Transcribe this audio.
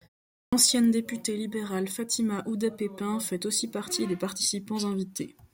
L'ancienne députée libérale Fatima Houda-Pepin fait aussi partie des participants invités.